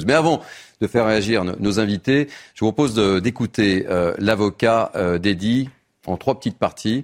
Mais avant de faire réagir nos invités, je vous propose d'écouter euh, l'avocat euh, en trois petites parties.